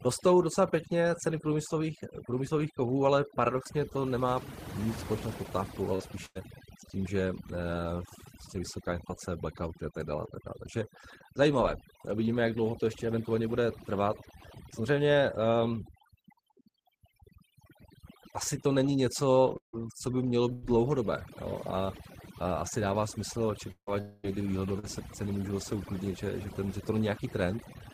rostou docela pěkně ceny průmyslových, průmyslových kovů, ale paradoxně to nemá nic společného s poptávkou, ale spíše s tím, že prostě vysoká inflace, blackouty a tak dále. A tak dále. Takže zajímavé. Uvidíme, jak dlouho to ještě eventuálně bude trvat. Samozřejmě um, asi to není něco, co by mělo být dlouhodobé. Jo? A, a asi dává smysl očekávat, někdy výhledově se ty ceny můžou zase uklidnit, že, že, ten, že to není nějaký trend.